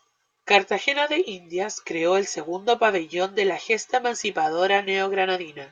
Cartagena de Indias creó el segundo pabellón de la gesta emancipadora neogranadina.